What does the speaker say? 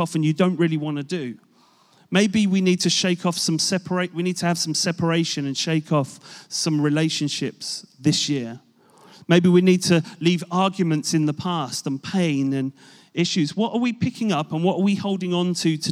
off and you don't really want to do. Maybe we need to shake off some separate, we need to have some separation and shake off some relationships this year. Maybe we need to leave arguments in the past and pain and issues. What are we picking up and what are we holding on to